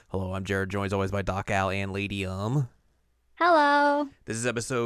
Hello, I'm Jared, joined as always by Doc Al and Lady Um. Hello. This is episode